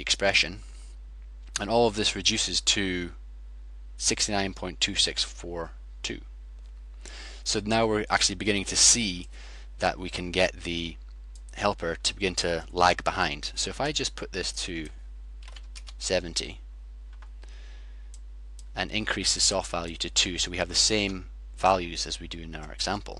expression and all of this reduces to 69.2642 so now we're actually beginning to see that we can get the helper to begin to lag behind so if I just put this to 70 and increase the soft value to 2 so we have the same values as we do in our example